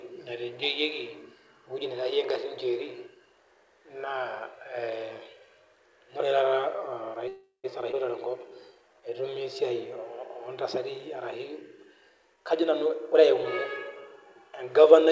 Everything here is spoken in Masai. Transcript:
natejoyieki ewueji neitasheyie garin 'njeri 'naa ee ore taata orais aa oitore ekop itumia ntasati aa shu ajo nanu, ore eimu e governor